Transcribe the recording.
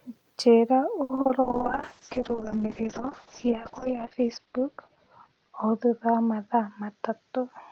Njĩra ũhoro wa kĩrũgamĩrĩro gĩakwa gia Facebook o thutha wa mathaa matatũ